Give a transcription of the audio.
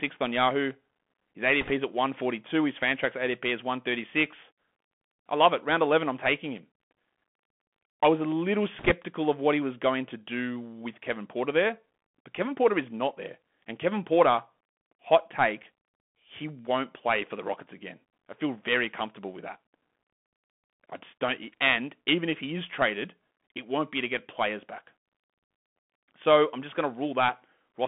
on Yahoo. His ADP is at 142. His Fantrax ADP is 136. I love it. Round 11, I'm taking him. I was a little skeptical of what he was going to do with Kevin Porter there, but Kevin Porter is not there. And Kevin Porter, hot take, he won't play for the Rockets again. I feel very comfortable with that. I just don't. And even if he is traded, it won't be to get players back. So I'm just going to rule that